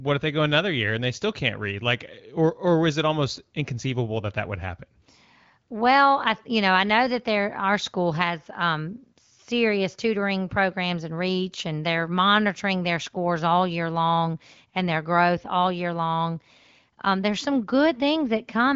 what if they go another year and they still can't read? Like, or or is it almost inconceivable that that would happen? Well, I you know I know that there our school has um, serious tutoring programs and reach, and they're monitoring their scores all year long and their growth all year long. Um, there's some good things that come